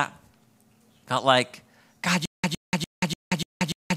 Felt like, God,